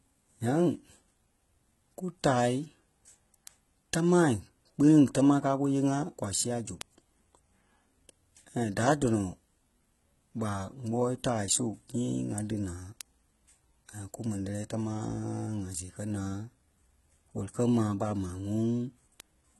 Ńyaŋ kú taa támaa kpiniŋ tamaa káa kuyée-ŋa kwa sia su. Daa tɔnɔɔ ɓa kpɔɔi taa su nyii ŋa lí naa kumɛni lɛlɛɛ támaaa ŋaa-see kɛ́ naa wɛli-kɛ́-maa ɓa maa ŋuŋ,